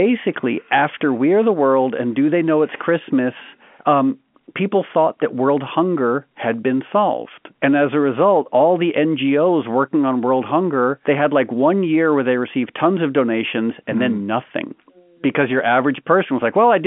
basically after We Are the World and Do They Know It's Christmas, um, people thought that world hunger had been solved. And as a result, all the NGOs working on world hunger, they had like one year where they received tons of donations and then mm. nothing because your average person was like, well, I